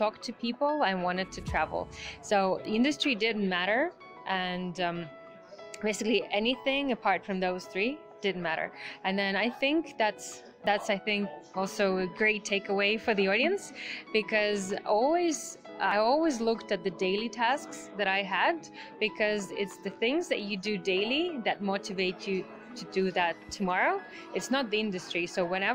talk to people i wanted to travel so industry didn't matter and um, basically anything apart from those three didn't matter and then i think that's that's i think also a great takeaway for the audience because always I always looked at the daily tasks that I had because it's the things that you do daily that motivate you to do that tomorrow. It's not the industry. So whenever